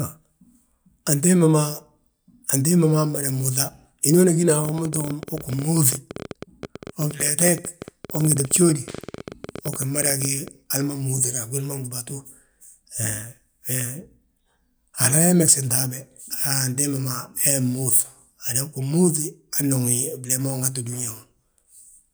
antimbi ma, antimbi maa mmada múuŧa, hínooni gína awomi toom ugí múuŧi. Han flee teeg ungíti bjóodi, ugí mada gí hal ma múuŧina a gwili ma gdúba tu he. He Haala he megsinte hambe, antimbi ma hee mmúŧ, handu angí mmúŧi hando ngi flee ma uŋati dúniyaa wo.